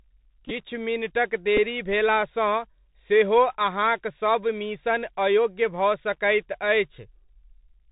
किछु मिनटक देरी भेलासँ सेहो अहाँक सबमिशन अयोग्य भऽ सकैत अछि।